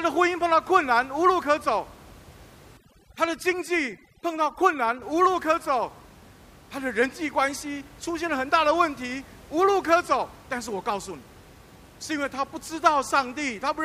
的婚姻碰到困难无路可走，他的经济碰到困难无路可走，他的人际关系出现了很大的问题无路可走。但是我告诉你，是因为他不知道上帝，他不